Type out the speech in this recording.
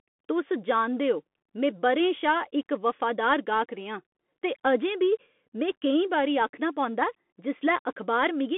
तुस जानदे ओ, में ब'रें शा इक वफादार गाह्क रेहां, ते अजें बी में केईं बारी आखना पौंदा ऐ जिसलै अखबार मिगी